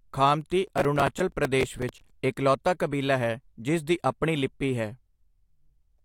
ਖਾਮਤੀ ਅਰੁਣਾਚਲ ਪ੍ਰਦੇਸ਼ ਵਿੱਚ ਇਕਲੌਤਾ ਕਬੀਲਾ ਹੈ ਜਿਸ ਦੀ ਆਪਣੀ ਲਿਪੀ ਹੈ।